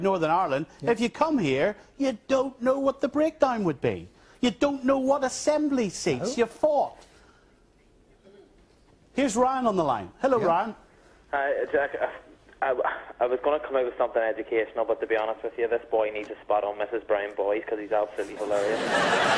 Northern Ireland, yeah. if you come here, you don't know what the breakdown would be. You don't know what assembly seats no. you fought. Here's Ryan on the line. Hello, yeah. Ryan. Hi, Jack. I, I was going to come out with something educational, but to be honest with you, this boy needs a spot on Mrs. Brown Boys because he's absolutely hilarious.